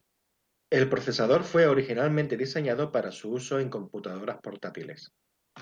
El procesador fue originalmente diseñado para su uso en computadoras portátiles.